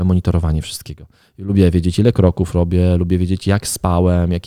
monitorowanie wszystkiego. Lubię wiedzieć, ile kroków robię, lubię wiedzieć, jak spałem, jaki